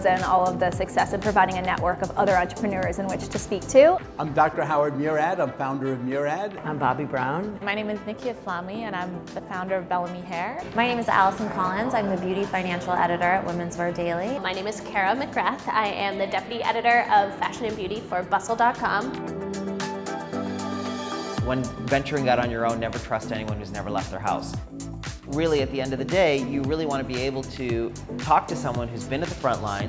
and all of the success and providing a network of other entrepreneurs in which to speak to. I'm Dr. Howard Murad, I'm founder of Murad. I'm Bobbi Brown. My name is Nikki Eslami and I'm the founder of Bellami Hair. My name is Allison Collins, I'm the beauty financial editor at Women's Wear Daily. My name is Kara McGrath, I am the deputy editor of Fashion and Beauty for Bustle.com. When venturing out on your own, never trust anyone who's never left their house. Really, at the end of the day, you really want to be able to talk to someone who's been at the front lines.